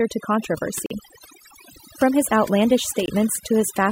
to controversy. From his outlandish statements to his fashion